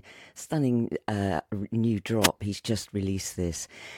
stunning uh, new drop. He's just released this,